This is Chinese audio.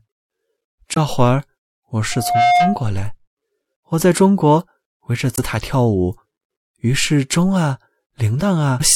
这会儿我是从中国来。我在中国围着祠塔跳舞，于是钟啊、铃铛啊